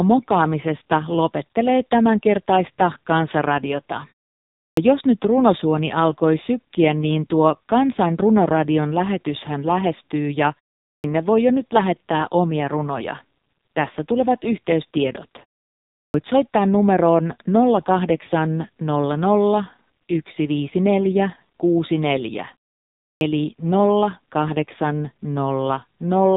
mokaamisesta lopettelee tämänkertaista kansaradiota. jos nyt runosuoni alkoi sykkiä, niin tuo Kansan runoradion lähetyshän lähestyy ja sinne voi jo nyt lähettää omia runoja. Tässä tulevat yhteystiedot. Voit soittaa numeroon 0800 154 64 eli 0800